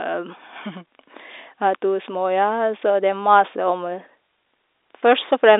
Har to små, ja, så dem maser om først og